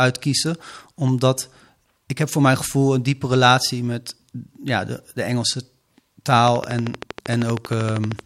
uitkiezen. Omdat ik heb voor mijn gevoel een diepe relatie met ja, de, de Engelse taal en, en ook ehm,